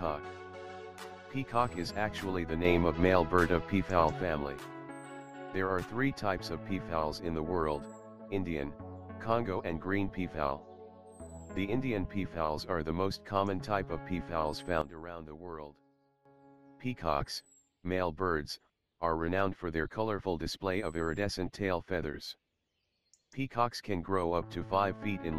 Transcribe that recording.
Peacock. Peacock is actually the name of male bird of peafowl family. There are three types of peafowls in the world, Indian, Congo and green peafowl. The Indian peafowls are the most common type of peafowls found around the world. Peacocks, male birds, are renowned for their colorful display of iridescent tail feathers. Peacocks can grow up to 5 feet in